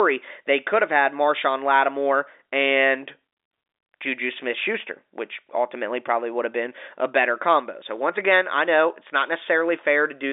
they could have had Marshon Lattimore and Juju Smith Schuster, which ultimately probably would have been a better combo. So, once again, I know it's not necessarily fair to do